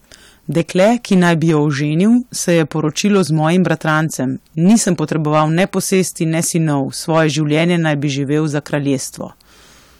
Dekle, ki naj bi jo oženil, se je poročilo z mojim bratrancem, nisem potreboval ne posesti ne sinov, svoje življenje naj bi živel za kraljestvo.